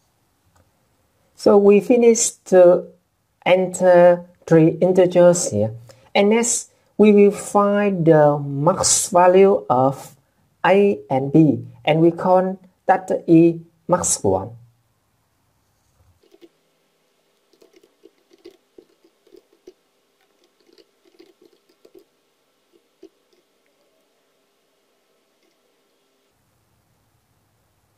So we finished to enter three integers here. And next, we will find the max value of A and B. And we call that E max 1.